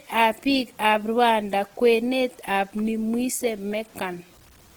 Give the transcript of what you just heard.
ab tibiik ab Rwanda: kw�et ab Nimwiza Meghan